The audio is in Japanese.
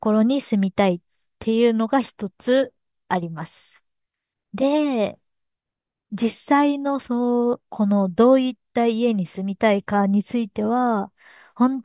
ころに住みたいっていうのが一つあります。で、実際のそう、このどういった家に住みたいかについては、本